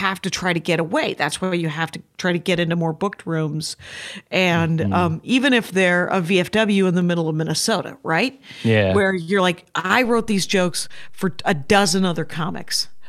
have to try to get away. That's why you have to try to get into more booked rooms, and mm-hmm. um, even if they're a VFW in the middle of Minnesota, right? Yeah, where you're like, I wrote these jokes for a dozen other comics